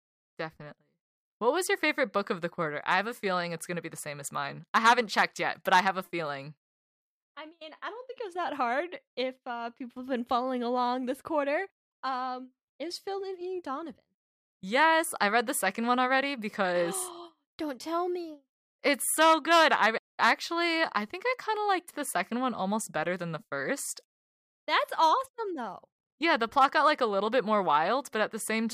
Definitely. What was your favorite book of the quarter? I have a feeling it's going to be the same as mine. I haven't checked yet, but I have a feeling. I mean, I don't think it was that hard if uh, people have been following along this quarter. Um, it Finlay Donovan. Yes, I read the second one already because. don't tell me. It's so good. I actually, I think I kind of liked the second one almost better than the first. That's awesome, though. Yeah, the plot got like a little bit more wild, but at the same